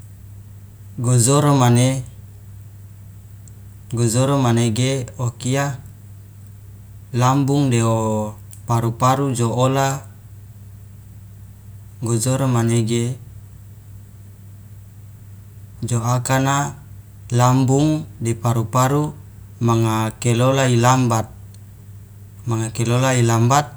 gojoro mane gojoro manege okia lambung deo paru paru jo ola gojoro manege jo akana lambung de paru paru manga kelola ilambat manga kelola ilambat